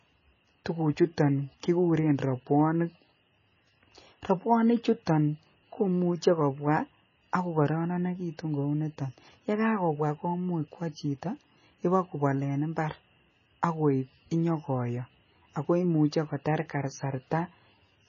tuguk chuton kigureen robwonik, roboniik chuton komuche kobwaa agokororegitun kouu niton, ye gaakobwaa komuuch kwoo chito bogobool en imbaar bogoib nyagoyoo ago imuche kotaar kasarta